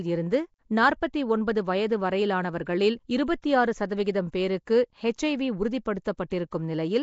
இருந்து நாற்பத்தி ஒன்பது வயது வரையிலானவர்களில் இருபத்தி ஆறு சதவிகிதம் பேருக்கு எச்.ஐ.வி. உறுதிப்படுத்தப்பட்டிருக்கும் நிலையில்,